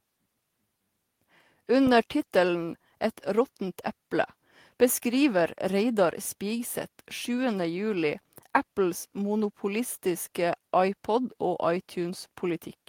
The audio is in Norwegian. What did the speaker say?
Under tittelen "Et råttent eple" beskriver Reidar Spigseth 7. juli Apples monopolistiske iPod- og iTunes-politikk.